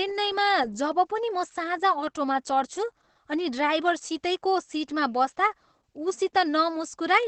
चेन्नईमा जब पनि म साझा अटोमा चढ्छु अनि ड्राइभरसितैको सिटमा बस्दा ऊसित नमुस्कुराई